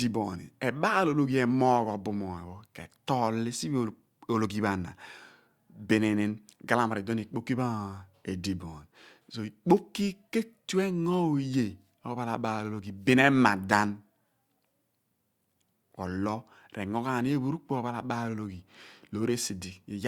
ediboon e/baal ologhi emoogh abumoony ketooli siphe ologhi pho ana bininim gjalamo r'iduon pho ikpoki pho ediboon ikpoki bin ke/tue engo oye ophalabaal ologhib bin eman kuolo r'engo ghan ni ephurupu obaal ologhi loor esi di iyaar